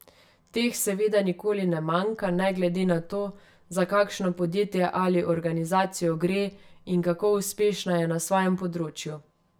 Teh seveda nikoli ne manjka ne glede na to, za kakšno podjetje ali organizacijo gre in kako uspešna je na svojem področju.